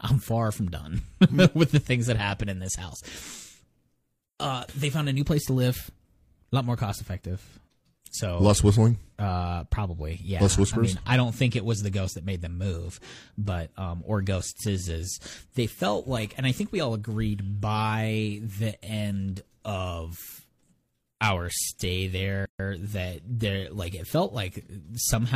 I'm far from done mm-hmm. with the things that happen in this house. Uh, they found a new place to live, a lot more cost effective. So less whistling. Uh, probably yeah. Less whispers. I, mean, I don't think it was the ghost that made them move, but um, or ghosts is is they felt like, and I think we all agreed by the end of our stay there that there like it felt like somehow